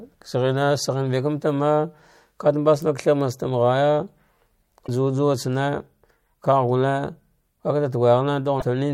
sheghene shene ukanta kata mbanu thamasta ma ghaya kajujutsane kagh gule, kakada dugugha laadughnagha.